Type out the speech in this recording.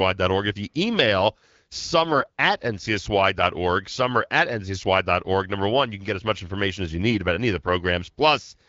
If you email summer at ncsy.org, summer at ncsy.org, number one, you can get as much information as you need about any of the programs. Plus,